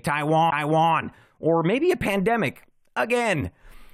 Taiwan, or maybe a pandemic? Again,